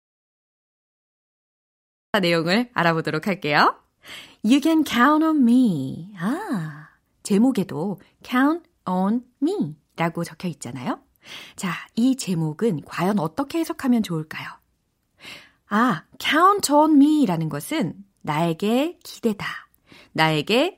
내용을 알아보도록 할게요. You can count on me. 아 제목에도 count on me 라고 적혀 있잖아요. 자, 이 제목은 과연 어떻게 해석하면 좋을까요? 아, count on me 라는 것은 나에게 기대다, 나에게